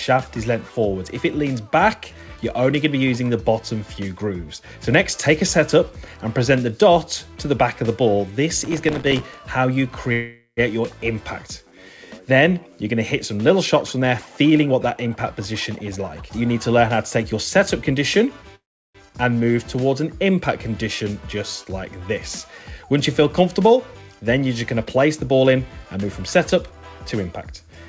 shaft is lent forwards. If it leans back, you're only going to be using the bottom few grooves. So next, take a setup and present the dot to the back of the ball. This is going to be how you create your impact. Then you're going to hit some little shots from there, feeling what that impact position is like. You need to learn how to take your setup condition and move towards an impact condition just like this. Once you feel comfortable, then you're just going to place the ball in and move from setup to impact.